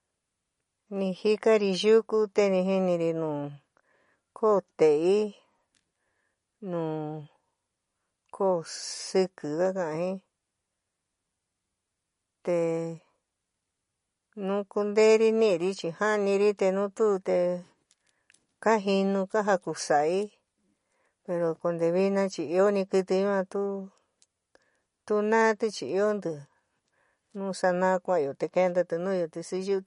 Ni jíkari yúku te ni jinirí nu koó te'ei, nu koó sɨkɨ ka ka'an jin, te nu kuntéri nííri chi ja'aniri, te nu tu te ka jinu ka jakusa'ai, pero konte vina chi ioóni kɨtɨ ñua chi tu tu naáti chi ioónti, nu sanaá kuaányo te kentáti núyo te siyu'u